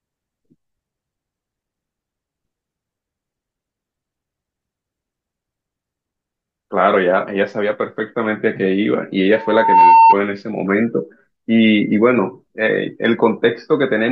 Claro, ya, ella sabía perfectamente a qué iba y ella fue la que me buscó en ese momento. Y, y bueno, eh, el contexto que tenemos